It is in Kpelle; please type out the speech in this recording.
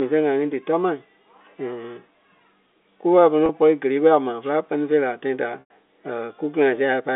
mii ŋai ŋí dí tamaa. Kufa pɔri nɔ pɔri gelee ɓoi a maa féla kpɛ́ni fêi la a tãi ta ku kili-ŋa sia a pai